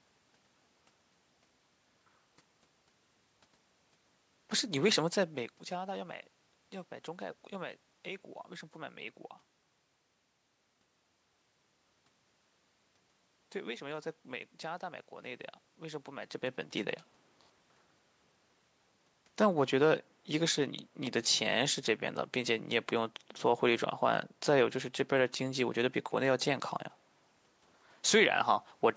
不是你为什么在美加拿大要买要买中概股要买 A 股啊？为什么不买美股啊？对，为什么要在美加拿大买国内的呀？为什么不买这边本地的呀？但我觉得，一个是你你的钱是这边的，并且你也不用做汇率转换，再有就是这边的经济，我觉得比国内要健康呀。虽然哈，我